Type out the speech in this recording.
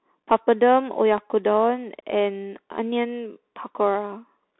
Papadum Oyakodon and Onion Pakora